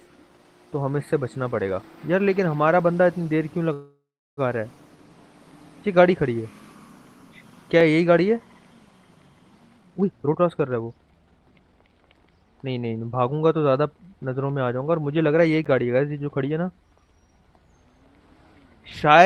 तो हमें इससे बचना पड़ेगा यार लेकिन हमारा बंदा इतनी देर क्यों लगा रहा है ये गाड़ी खड़ी है क्या यही गाड़ी है वही रोड क्रॉस कर रहा है वो नहीं नहीं, नहीं भागूंगा तो ज़्यादा नज़रों में आ जाऊंगा और मुझे लग रहा है यही गाड़ी है ये जो खड़ी है ना शायद